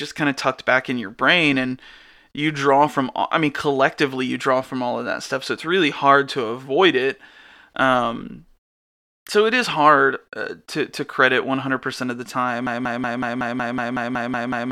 just kind of tucked back in your brain and you draw from i mean collectively you draw from all of that stuff so it's really hard to avoid it um, so it is hard uh, to to credit 100% of the time